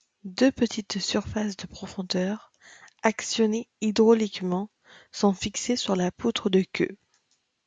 Deux petites surfaces de profondeur, actionnées hydrauliquement, sont fixées sur la poutre de queue.